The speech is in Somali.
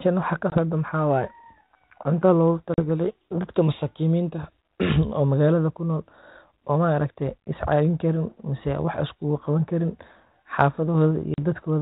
Meeshan waxa kasocdo waxaa waye, cunta loogu tala gale dadka masakiiminta, oo magaalada kunool, oo maaragte is caawin karin mise wax iskuugu qaban Karin, xafadahooda iyo dadkooda